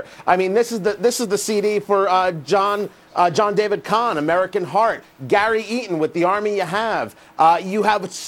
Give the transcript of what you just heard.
I mean, this is the this is the CD for uh, John uh, John David Kahn, American Heart, Gary Eaton with The Army You Have. Uh, you have